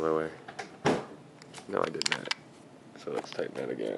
the way. No, I did not. So let's tighten that again.